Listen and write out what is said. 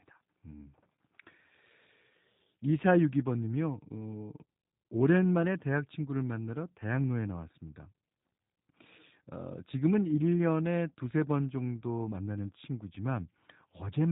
음. 2462번님이요. 어, 오랜만에 대학 친구를 만나러 대학로에 나왔습니다. 어, 지금은 1년에 두세 번 정도 만나는 친구지만 어제